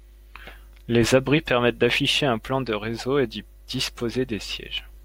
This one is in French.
Les abris permettent d'afficher un plan de réseau et d'y disposer des sièges.